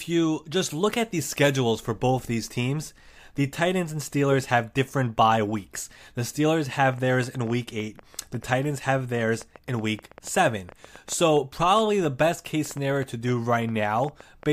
you just look at these schedules for both these teams, the Titans and Steelers have different bye weeks. The Steelers have theirs in week 8. The Titans have theirs in week seven. So, probably the best case scenario to do right now,